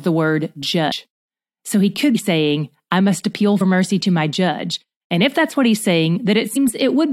the word judge. So he could saying, I must appeal for mercy to my judge, and if that's what he's saying, then it seems it would